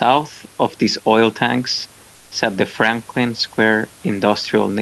South of these oil tanks sat the Franklin Square industrial